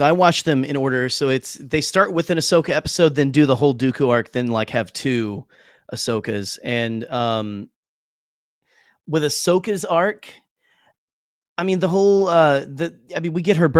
I watched them in order. So it's they start with an Ahsoka episode, then do the whole Dooku arc, then like have two Ahsokas. And um with Ahsoka's arc, I mean the whole uh the I mean we get her